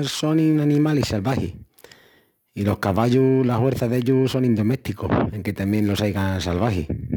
sonin animalis salvagis i los cavallus la huerça d'ellus sonin domésticus enque tamién los aigan salvagis.